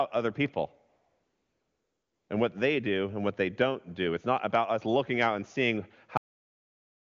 other people and what they do and what they don't do. It's not about us looking out and seeing how